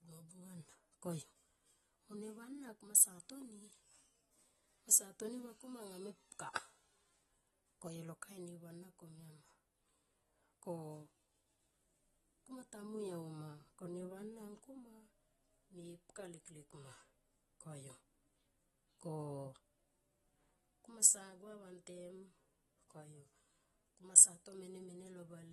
nobung ana koyu ko neva ana kumasa toni kumasa toni va kuma anga mepka koyu alo ne kain neva ana komia anama. Ko kumatamui auma ko neva na angkuma me ye pka liklik ma koyo ko kuma sa gua vantem koyu. Kumasa to mene, mene alo bale